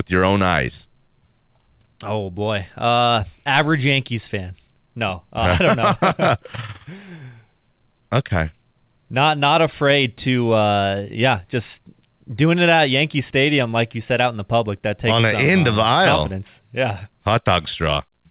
your own eyes? Oh, boy. Uh, average Yankees fan. No, uh, I don't know. okay. Not not afraid to uh, yeah, just doing it at Yankee Stadium like you said out in the public that takes on the some, end of the um, aisle confidence. Yeah. Hot dog straw.